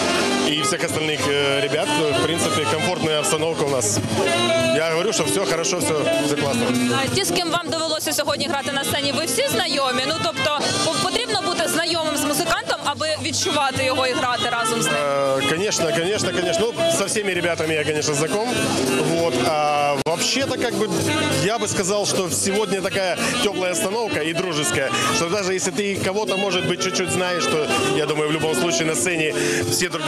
и всех остальных э, ребят, ну, в принципе, комфортная обстановка у нас. Я говорю, что все хорошо, все все классно. А ті, з ким вам довелося сьогодні грати на сцені, ви всі знайомі? Ну тобто, потрібно бути знайомим з музикантом, аби відчувати його його і разом з ним? Э, конечно, конечно, конечно. Ну, со всеми ребятами я, конечно, знаком. Вот. А вообще-то, как бы, я бы сказал, что сегодня такая теплая остановка и дружеская, что даже если ты кого-то, может быть, чуть-чуть знаешь, то, я думаю, в любом случае на сцене все друг